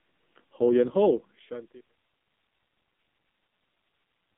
Ho Yuen Hoe Shanti Pereira and Neo Chwee Kok